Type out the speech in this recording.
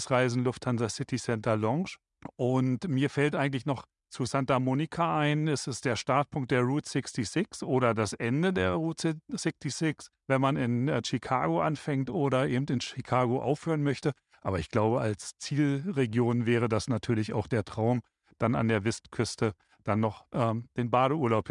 Reisen Lufthansa City Center Lounge. Und mir fällt eigentlich noch zu Santa Monica ein. Es ist der Startpunkt der Route 66 oder das Ende der Route 66, wenn man in äh, Chicago anfängt oder eben in Chicago aufhören möchte. Aber ich glaube, als Zielregion wäre das natürlich auch der Traum, dann an der Westküste dann noch ähm, den Badeurlaub